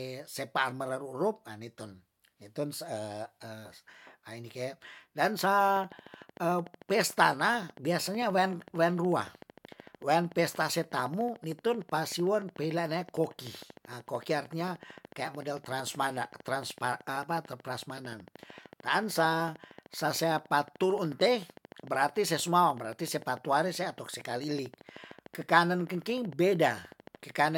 se par merer ulup nitun, nitun dan sa pesta na biasanya wean rua. wean pesta se tamu nitun pasiwen pelanaya koki, koki artinya kayak modal transmada transpa apa prasmanan, taan sa sa sea patu unte berarti se smaua berarti se patuari se ato se kalili, ke kana ken ki' beda. Ke kanan